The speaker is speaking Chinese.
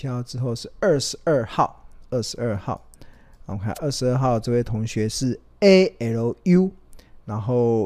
号之后是二十二号，二十二号，我看二十二号这位同学是 ALU，然后